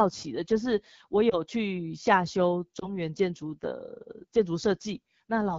奇的，就是我有去下修中原建筑的建筑设计。那老